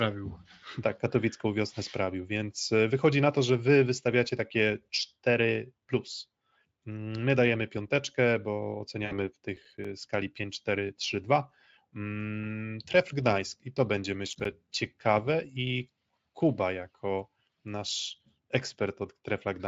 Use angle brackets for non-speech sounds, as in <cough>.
sprawił. <laughs> Tak, katowicką wiosnę sprawił, więc e, wychodzi na to, że wy wystawiacie takie 4+. Plus. Mm, my dajemy piąteczkę, bo oceniamy w tych e, skali 5, 4, 3, 2. Trefl Gdańsk i to będzie myślę ciekawe i Kuba jako nasz ekspert od Trefla